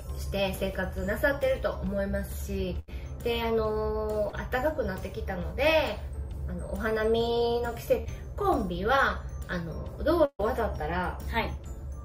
して生活なさってると思いますしであの暖かくなってきたのであのお花見の季節コンビはあの道路を渡ったら、はい、